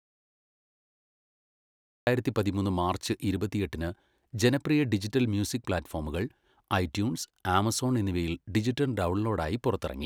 രണ്ടായിരത്തി പതിമൂന്ന് മാർച്ച് ഇരുപത്തിയെട്ടിന് ജനപ്രിയ ഡിജിറ്റൽ മ്യൂസിക് പ്ലാറ്റ്ഫോമുകൾ , ഐട്യൂൺസ്, ആമസോൺ എന്നിവയിൽ ഡിജിറ്റൽ ഡൗൺലോഡ് ആയി പുറത്തിറങ്ങി.